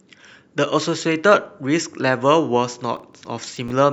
the associated risk level was not of similar